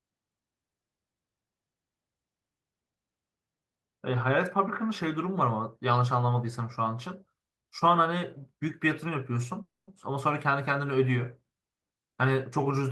E, Hayat Fabrika'nın şey durumu var ama yanlış anlamadıysam şu an için. Şu an hani büyük bir yatırım yapıyorsun ama sonra kendi kendine ödüyor. Hani çok ucuz